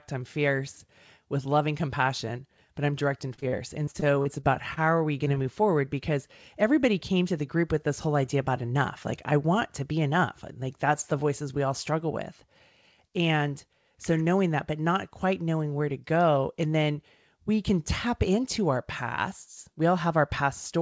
I'm fierce, with loving compassion but I'm direct and fierce. And so it's about how are we going to move forward? Because everybody came to the group with this whole idea about enough. Like, I want to be enough. Like, that's the voices we all struggle with. And so knowing that, but not quite knowing where to go. And then we can tap into our pasts. We all have our past